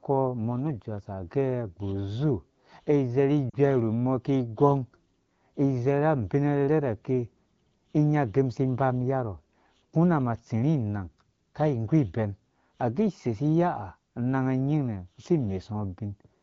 kɔɔmɔ nu ujo sa agɛ agburh uzoo izerhi ijuɛ. rum ɔm kigɔng izerha abina arkɛrhɛ rhake inya ugɛɛ si ibam ri iyarɔ akuna umum atsiri inang kai umum igu ibɛn agɛ isesi iya ha ananga nying nɛ̃ si imesungo ubin